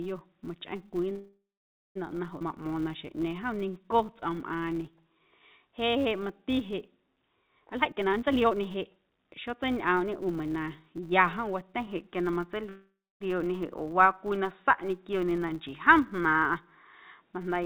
machꞌeⁿ cwii nnom ꞌnaⁿ joꞌ maꞌmo̱o̱ⁿ na xjeⁿꞌñeeⁿ jom ñenco tsꞌoom mꞌaaⁿñe jeꞌ jeꞌ mati jeꞌ nljeiꞌ quia na nntseiliooꞌñe jeꞌ xotseiñꞌoomꞌñe ꞌu meiiⁿna ya jom watyeⁿ jeꞌ quia na matseiliooꞌñe jeꞌ oo waa cwii na saꞌ ñequioñe na nchii jom jnaaⁿꞌaⁿ majndaaꞌya jom jeꞌ